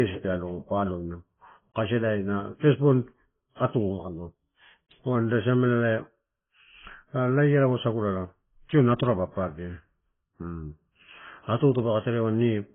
gesi pe pa'aloina kasi ela na first born atu. wain ida siamela eh lalaiala wasagula tioni atorola pa, papagia atu tapakai terena wain